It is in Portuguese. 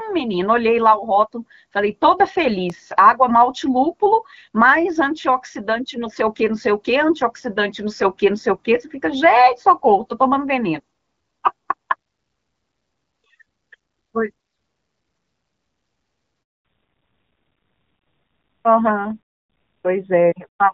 menino, olhei lá o rótulo, falei, toda feliz. Água malte lúpulo, mais antioxidante não sei o que, não sei o que, antioxidante não sei o que, não sei o que. Você fica, gente, socorro, tô tomando veneno. Pois, aham, pois é.